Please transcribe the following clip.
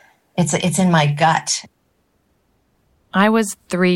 it's it's in my gut. I was 3